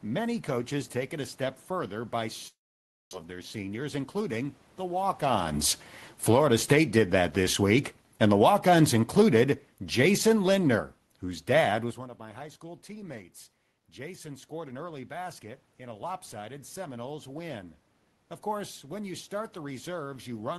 Many coaches take it a step further by starting of their seniors, including the walk ons. Florida State did that this week, and the walk ons included Jason Lindner, whose dad was one of my high school teammates. Jason scored an early basket in a lopsided Seminoles win. Of course, when you start the reserves, you run the